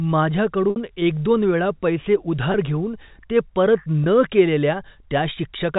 माझ्याकडून एक दोन वेळा पैसे उधार घेऊन ते परत न केलेल्या त्या शिक्षकापासून